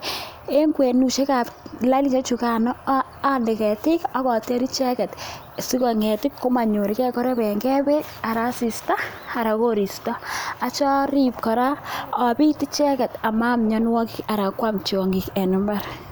,en kwenusiek ab lainisiek chukan ande ketik akoter icheket sikong'et komonyorgei korebengei beek ak asista anan koristo aitya orib icheket obit amanam myonwogik anan kwam tyongik en mbaar.